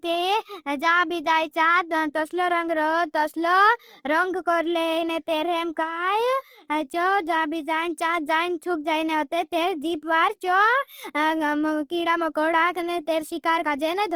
ती जाए भी जाए। चात तोसलो रंग रो तोसलो रंग कर ले। और तेरे में काई चो जाए भी जाए चात जाए चुप जाए। और तेरे जीप वार चो कीड़ा मकुर्फड। और तेरे शिकार कर जाए और